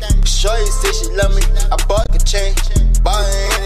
Shorty say she love me, I bought choker chain. Bought her